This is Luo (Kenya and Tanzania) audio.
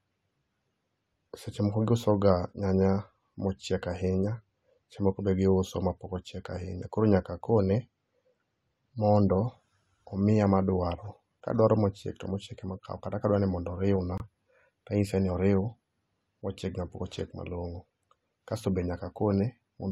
seche moko giuso ga nyanya mochiek ahinya, seche moko be giuso mapok ochiek ahinya, koro nyaka akone, mondo, omiya madwaro. Kadwaro mochiek to mochiek ema akaw kata kadwani mondo oriwna, tanyise ni oriw mochiek gi mapok ochiek malong'o, kasto be nyaka akone mondo